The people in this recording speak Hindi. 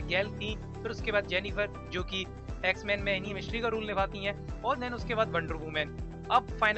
गैल थी फिर उसके बाद जेनिफर जो कि एक्समैन में एनी मिश्री का रूल निभाती हैं और देन उसके बाद वंडर वुमेन अब फाइनली